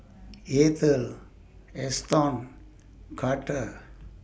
Eathel Eston Carter